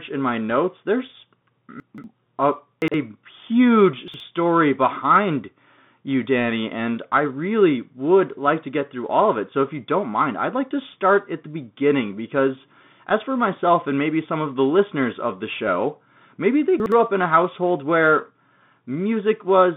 and my notes, there's a, a huge story behind you, Danny, and I really would like to get through all of it. So, if you don't mind, I'd like to start at the beginning because, as for myself and maybe some of the listeners of the show, maybe they grew up in a household where music was